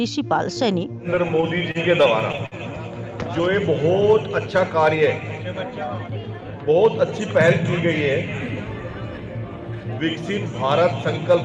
ऋषिपाल सैनी नरेंद्र मोदी जी के द्वारा जो ये बहुत अच्छा कार्य है बहुत अच्छी पहल की गई है विकसित भारत संकल्प